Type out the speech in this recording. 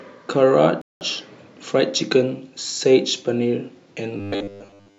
Karaage Fried Chicken Saag Paneer and Raita